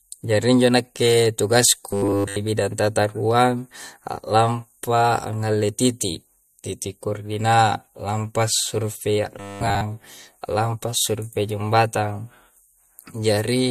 Jari injo nakke tugasku ri bidang tata ruang, a'lampa angngalle titi', titi' koordina', a'lampa survei a'rungang, a'lampa survei jumbatang. Jari,